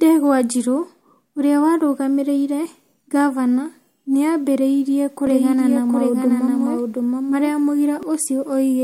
Ndegwa Njirũ, ũrĩa warũgamĩrĩire Ngavana, nĩ aambĩrĩirie kũregana na maũndũ mamwe marĩa mũira ũcio